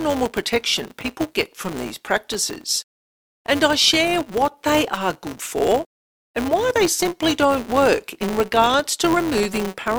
paranormal protection people get from these practices. And I share what they are good for and why they simply don't work in regards to removing